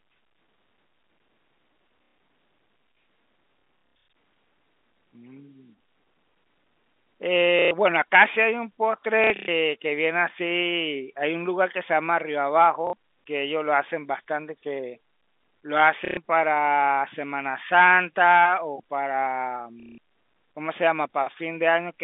Mm. Eh, bueno, acá sí hay un postre que, que viene así. Hay un lugar que se llama Río Abajo, que ellos lo hacen bastante, que lo hacen para Semana Santa o para, mm, ¿cómo se llama? Para fin de año, que